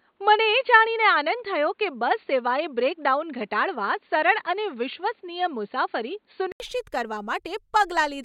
મને એ જાણીને આનંદ થયો કે બસ સેવાએ બ્રેકડાઉન ઘટાડવા, સરળ અને વિશ્વસનીય મુસાફરી સુનિશ્ચિત કરવા માટે પગલાં